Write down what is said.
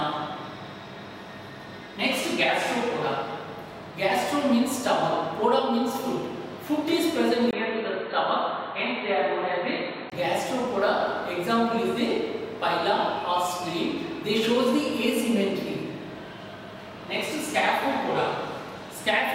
gastropoda. Gastro means stomach, poda means foot. Foot is present near to the stomach, hence they are known as the gastropoda. Example is the pila or spleen. They shows the asymmetry. Next is scaphopoda. Scapho